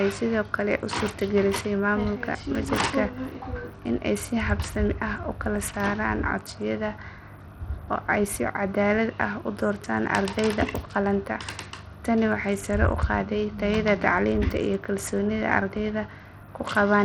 sidoo kale u suurtagelisay maamulka machadka in ay si habsami ah u kala saaraan codsiyada oo ay si caddaalad ah u doortaan ardayda u qalanta. Tani waxay sare u qaaday tayada tacliinta iyo kalsoonida ardayda ku qabaan